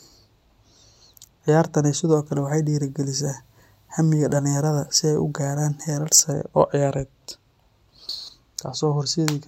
Ciyaartani sidoo kale waxay dhiirrigelisaa hammiga dhalinyarada si ay u gaaraan heerar sare oo ciyaareed, taasoo horseedi